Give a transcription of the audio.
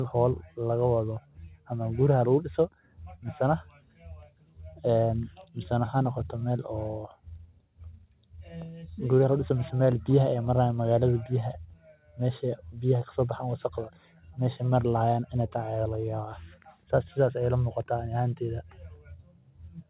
guri laga disi haayo saas ayeey iila muuqata ani ahaan.